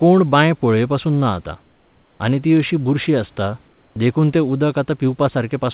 कोण बांय पळयपासून ना आतां. आनी ती अशी बुरशी आसता, देखून तें उदक आतां पिवपासारकें